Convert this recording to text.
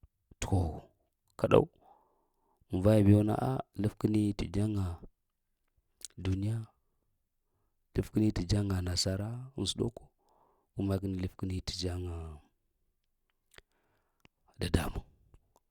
t hoho kɗaw munvaya bewna "ah" klef kini t jaŋa duniya, klef kini t jaŋa nasara, ŋ səɗoko go ma kəni kəlft jaŋa dadamuŋ,